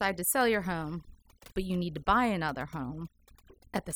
to sell your home, but you need to buy another home at the